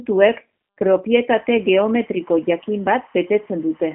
Puntuek propietate geometriko jakin bat betetzen dute.